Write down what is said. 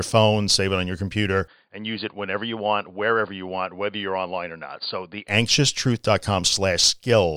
phone, save it on your computer, and use it whenever you want, wherever you want, whether you're online or not. So theanxioustruth.com slash skills